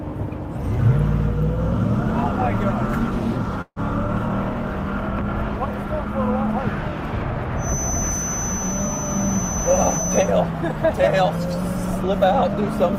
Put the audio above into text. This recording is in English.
my god. Oh, tail, tail, slip out, do something,